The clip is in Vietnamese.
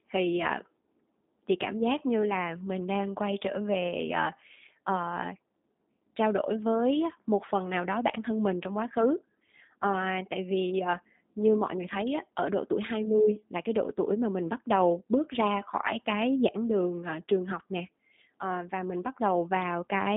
thì uh, chị cảm giác như là mình đang quay trở về uh, uh, trao đổi với một phần nào đó bản thân mình trong quá khứ uh, tại vì uh, như mọi người thấy ở độ tuổi 20 là cái độ tuổi mà mình bắt đầu bước ra khỏi cái giảng đường uh, trường học nè uh, và mình bắt đầu vào cái